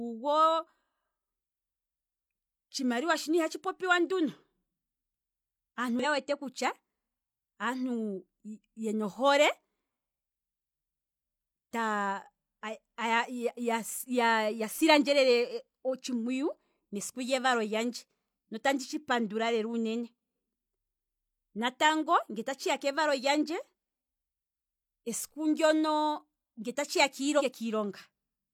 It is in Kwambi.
otshimaliwa shino ihatshi popiwa nduno, aantu wete kutya aantu yena ohole, ya silandje lela otshimpwiyu mesiku lyevalo lyandje, notandi tshipandula lela uunene, natango nge tatshiya kevalo lyandje, esiku ndono nge tatshiya kiilonga